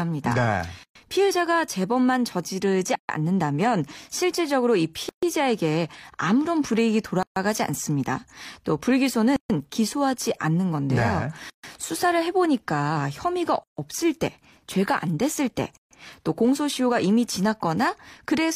합니다. 네. 피해자가 재범만 저지르지 않는다면 실질적으로 이 피의자에게 아무런 불이익이 돌아가지 않습니다. 또 불기소는 기소하지 않는 건데요. 네. 수사를 해보니까 혐의가 없을 때 죄가 안 됐을 때, 또 공소시효가 이미 지났거나 그래서